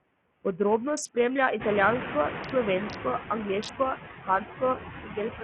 Podrobno spremlja italijansko, slovensko, angleško, špansko in del